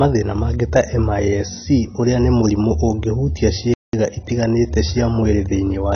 mathĩna mangĩ ta (MIS-C) ũrĩa nĩ mũrimũ ũngĩhutia ciĩga itiganĩte cia mwĩrĩ thĩinĩ wa